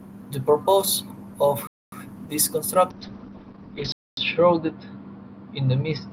The purpose of this construct is shrouded in the mists